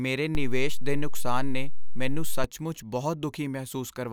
ਮੇਰੇ ਨਿਵੇਸ਼ ਦੇ ਨੁਕਸਾਨ ਨੇ ਮੈਨੂੰ ਸੱਚਮੁੱਚ ਬਹੁਤ ਦੁਖੀ ਮਹਿਸੂਸ